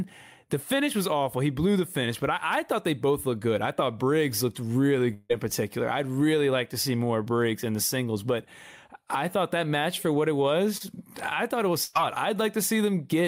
the finish was awful. He blew the finish, but I, I, thought they both looked good. I thought Briggs looked really in particular. I'd really like to see more Briggs in the singles, but I thought that match for what it was, I thought it was solid. I'd like to see them get